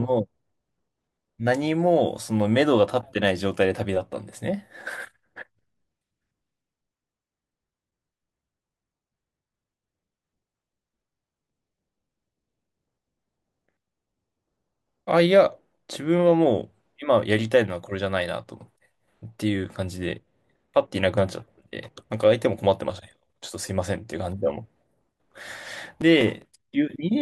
の、何もその目処が立ってない状態で旅立ったんですね。あ、いや、自分はもう、今やりたいのはこれじゃないなと、っていう感じで、パッていなくなっちゃって、なんか相手も困ってましたねちょっとすいませんっていう感じだもん。で、2